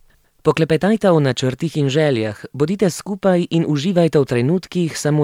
Poklepetajta o načrtih in željah, bodita skupaj in uživajta v trenutkih samo